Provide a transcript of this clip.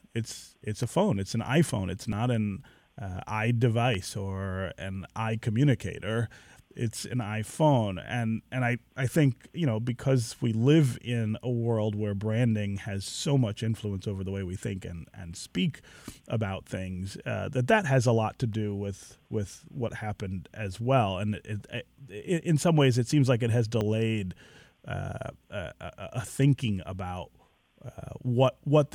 It's it's a phone. It's an iPhone. It's not an uh, device or an i communicator. It's an iPhone, and and I I think you know because we live in a world where branding has so much influence over the way we think and and speak about things uh, that that has a lot to do with with what happened as well. And it, it, in some ways, it seems like it has delayed uh, a, a thinking about uh, what what